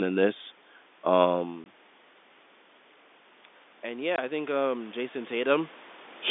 than this. Um, and yeah, I think um, Jayson Tatum,